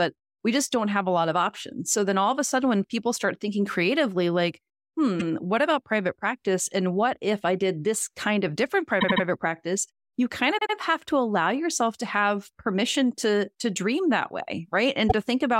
but we just don't have a lot of options. So then all of a sudden, when people start thinking creatively, like, hmm, what about private practice? And what if I did this kind of different private practice you kind of have to allow yourself to have permission to to dream that way, right? And to think about